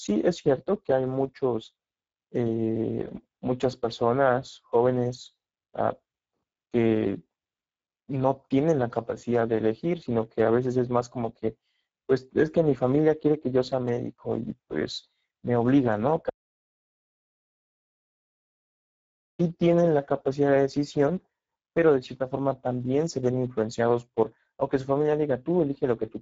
Sí, es cierto que hay muchos, eh, muchas personas jóvenes ah, que no tienen la capacidad de elegir, sino que a veces es más como que, pues es que mi familia quiere que yo sea médico y pues me obliga, ¿no? Casi, tienen la capacidad de decisión, pero de cierta forma también se ven influenciados por, aunque su familia diga, tú elige lo que tú